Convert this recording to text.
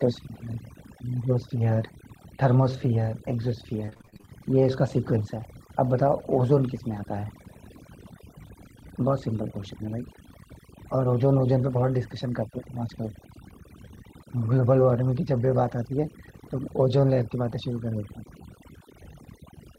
stratosphere mesosphere thermosphere exosphere ये इसका sequence है अब बताओ ओजोन किस में आता है बहुत सिंपल क्वेश्चन है भाई और ओजोन ओजोन पे बहुत डिस्कशन करते हैं आजकल ग्लोबल वार्मिंग की जब भी बात आती है तो ओजोन लेयर की बातें शुरू कर देते हो